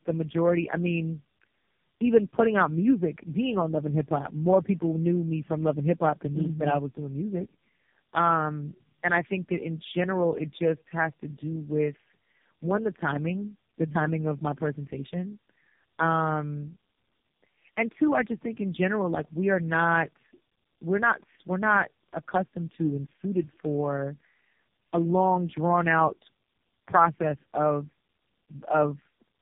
the majority. I mean, even putting out music, being on Love and Hip Hop, more people knew me from Love and Hip Hop than knew that mm-hmm. I was doing music. Um, and I think that in general, it just has to do with one, the timing, the mm-hmm. timing of my presentation. Um, and two, I just think in general, like we are not, we're not, we're not accustomed to and suited for a long, drawn out process of, of